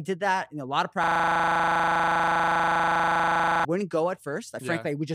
did that in a lot of wouldn't go at first, I, yeah. frankly, I would